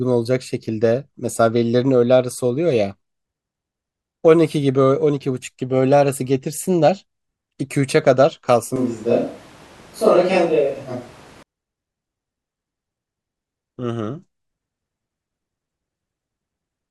olacak şekilde. Mesela velilerin öğle arası oluyor ya. 12 gibi, 12 buçuk gibi öğle arası getirsinler. iki üçe kadar kalsın bizde. Sonra kendi... Hı hı,